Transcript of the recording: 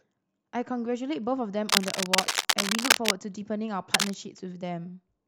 I congratulate both of them on their awards and we look forward to deepening our partnerships with them